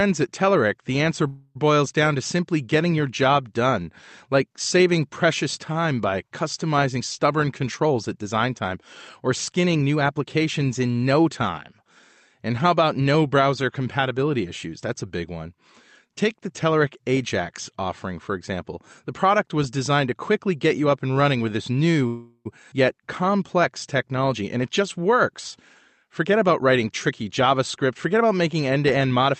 friends at Telerik, the answer boils down to simply getting your job done, like saving precious time by customizing stubborn controls at design time or skinning new applications in no time. And how about no browser compatibility issues? That's a big one. Take the Telerik Ajax offering, for example. The product was designed to quickly get you up and running with this new, yet complex technology, and it just works. Forget about writing tricky JavaScript. Forget about making end to end